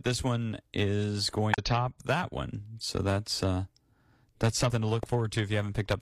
this one is going to top that one. So that's uh, that's something to look forward to if you haven't picked up